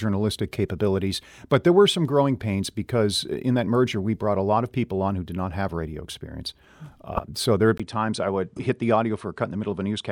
journalistic capabilities. But there were some growing pains because in that merger, we brought a lot of people on who did not have radio experience. Uh, so there would be times I would hit the audio for a cut in the middle of a newscast